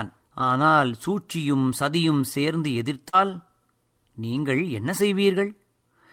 ஆனால் சூழ்ச்சியும் சதியும் சேர்ந்து எதிர்த்தால் நீங்கள் என்ன செய்வீர்கள்